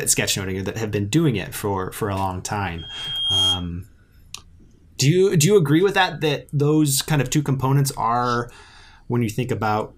at sketchnoting or that have been doing it for for a long time. Um, do you do you agree with that? That those kind of two components are, when you think about